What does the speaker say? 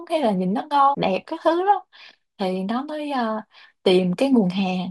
hay là nhìn nó ngon đẹp các thứ đó thì nó mới ờ, tìm cái nguồn hàng